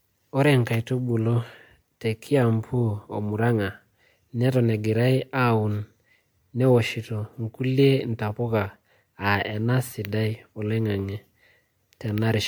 Ore nkaitubulu te Kiambu o murang`a neton egirai aaaun newoshito nkulie ntapuka aa ena sidai oling`ang` tena